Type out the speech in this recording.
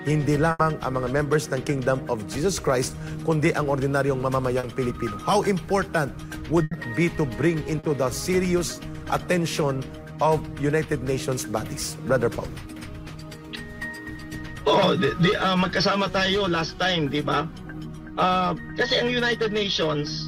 hindi lamang ang mga members ng Kingdom of Jesus Christ, kundi ang ordinaryong mamamayang Pilipino. How important would that be to bring into the serious attention of United Nations bodies? Brother Paul. Oh, di, di, uh, magkasama tayo last time, di ba? Uh, kasi ang United Nations